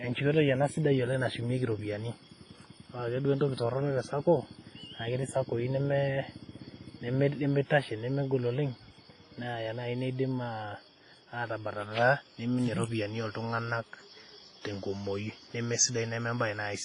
enkoitoi ena sida nashumieki iropiyiani pookin duake entoki toronok te sacco na kelo nitum saccoi nemegol nemeitasho oleng ana aa nai neidim atabatata ltunganak tenkumoi nemesidai si